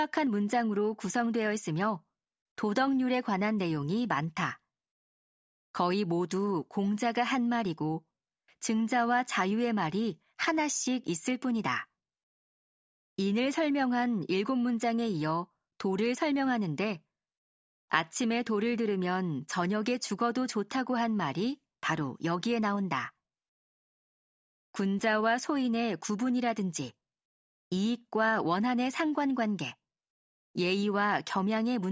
문장으로 구성되어 있으며 도덕률에 관한 내용이 많다. 거의 모두 공자가 한 말이고 증자와 자유의 말이 하나씩 있을 뿐이다. 인을 설명한 일곱 문장에 이어 도를 설명하는데 아침에 도를 들으면 저녁에 죽어도 좋다고 한 말이 바로 여기에 나온다. 군자와 소인의 구분이라든지 이익과 원한의 상관관계, 예의와 겸양의